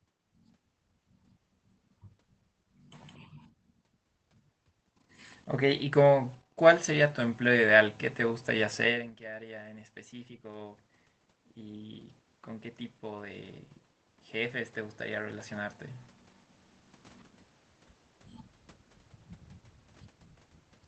Ok, y como, ¿cuál sería tu empleo ideal? ¿Qué te gustaría hacer? ¿En qué área en específico? ¿Y con qué tipo de jefes te gustaría relacionarte?